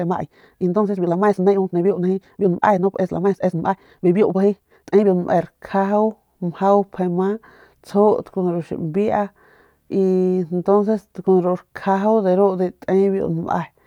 amay y entonces biu lames nijiy neu